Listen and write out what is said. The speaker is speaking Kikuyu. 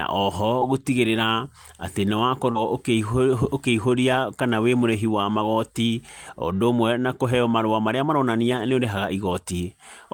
oho gũtigĩrĩra atĩ nĩ wakorwo ũkĩihũria kana wĩ mũrĩhi wa magoti , o ũndũ ũmwe na kũheo marua marĩa maronania nĩ ũrĩhaga igoti,